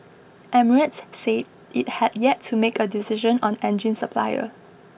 emirates said it had yet to make a decision on engine supplier